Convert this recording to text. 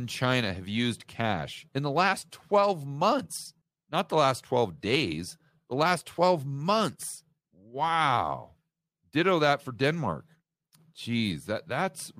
China have used cash in the last 12 months, not the last 12 days, the last 12 months. Wow. Ditto that for Denmark. Jeez that that's